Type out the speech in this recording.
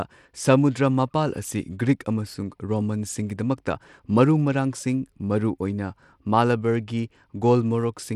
ꯁꯃꯨꯗ꯭ꯔ ꯃꯄꯥꯜ ꯑꯁꯤ ꯒ꯭ꯔꯤꯛ ꯑꯃꯁꯨꯡ ꯔꯣꯃꯥꯟꯁꯤꯡꯒꯤꯗꯃꯛꯇ ꯃꯔꯨ ꯃꯔꯥꯡꯁꯤꯡ, ꯃꯔꯨ ꯑꯣꯏꯅ ꯃꯥꯂꯥꯕꯔꯒꯤ ꯒꯣꯜꯃꯣꯔꯣꯛꯁꯤꯡꯒꯤꯗꯃꯛ